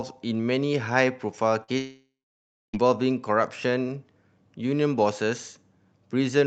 in many high profile cases involving corrupt union bosses prison